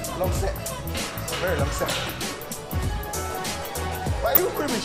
Long set. Very long set. Why you could be